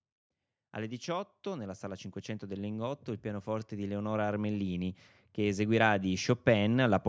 Alle 18, nella sala 500 del Lingotto, il pianoforte di Leonora Armellini che eseguirà di Chopin la